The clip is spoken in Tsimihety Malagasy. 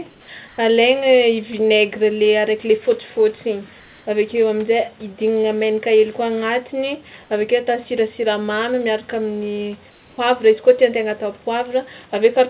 alaigna i vinaigra le arak'ilay fôtsifôtsy igny avy akeo amin-jay idinagna menaka hely koa agnatiny; avy akeo atao sira, siramamy miaraka amin'ny poavra izy koa tian-tegna atao poavra avy eo